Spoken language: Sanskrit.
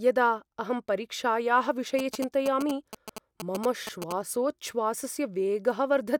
यदा अहं परीक्षायाः विषये चिन्तयामि, मम श्वासोच्छ्वासस्य वेगः वर्धते।